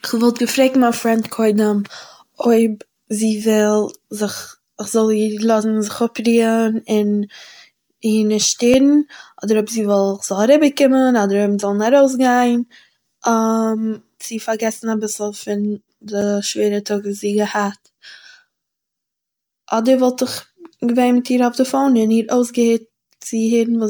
איך וואלט געפרעגט מיין פרענד קודם אויב זי וויל זיך- איך זאל איר לאזן זיך אפרוהען און, איר נישט שטערן, אדער אויב זי וויל איך זאל אריבערקומען אדער מיר זאלן ארויסגיין, צו פארגעסן אביסל פון די שווערע טאג וואס זי האט געהאט, אדער וואלט איך געווען מיט איר אויף די פאון און איר אויסגעהערט צו הערן וואס